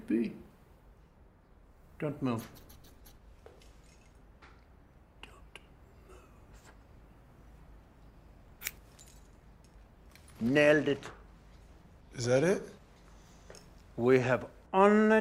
be? Don't move. Nailed it. Is that it? We have only